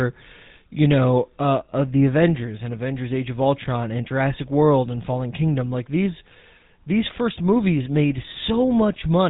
you know, uh, uh, the Avengers and Avengers: Age of Ultron and Jurassic World and Fallen Kingdom. Like these, these first movies made so much